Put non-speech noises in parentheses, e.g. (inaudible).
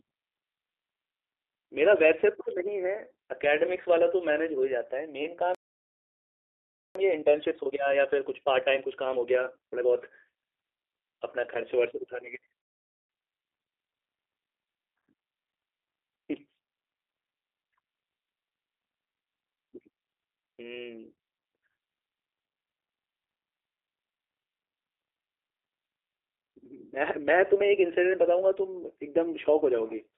मेरा वैसे तो नहीं है एकेडमिक्स वाला तो मैनेज हो ही जाता है मेन काम ये इंटर्नशिप्स हो गया या फिर कुछ पार्ट टाइम कुछ काम हो गया थोड़े बहुत अपना खर्च वर्च उठाने के लिए। (laughs) हम्म मैं मैं तुम्हें एक इंसिडेंट बताऊंगा तुम एकदम शॉक हो जाओगी